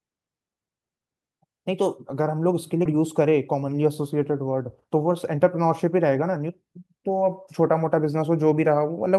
नहीं तो अगर हम लोग इसके लिए यूज करें कॉमनली एसोसिएटेड वर्ड तो वो एंटरप्रेन्योरशिप ही रहेगा ना नहीं तो अब छोटा मोटा बिजनेस हो जो भी रहा वो अलग